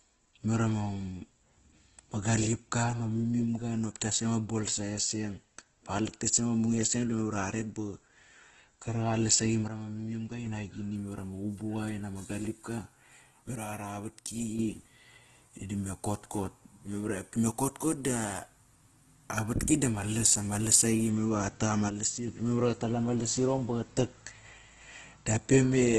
Marama galipka, ma mimimga nop ktia seng ama bolsa eseng. Ktia seng ama mung iseng da memar wa qaret ba qa ka rak a lasagi mara ma mimimga inak agini maro ma qubuqa, inak ama galipka. Mar iva qarak aa vatki yi. Mamar va ma kotkot da aa vatki dia ma las, ama lasaqi, miva qa tak a ama lasit, memar iva ba qa tak dap e me.